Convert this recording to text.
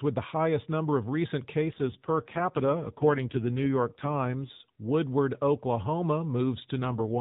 with the highest number of recent cases per capita, according to the New York Times, Woodward, Oklahoma moves to number